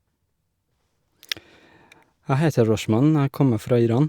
Jeg heter Rozhman, jeg kommer fra Iran.